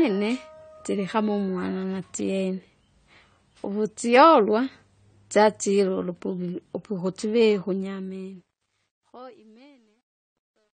imene, silikamo umwang'ang'a tsiene, uvusiolwa tsatsiilulu pokuji- upukusivika unyamini, koo imene tsovie